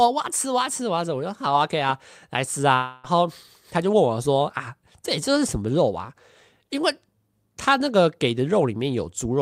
哇吃，哇吃，哇吃。”我说：“好啊，可以啊，来吃啊。后他就问我说：“啊，这这是什么肉啊？”因为他那个给的肉里面有猪肉